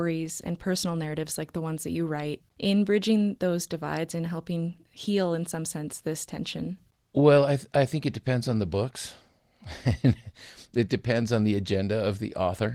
stories and personal narratives like the ones that you write in bridging those divides and helping heal, in some sense, this tension? Well, I, th- I think it depends on the books. it depends on the agenda of the author.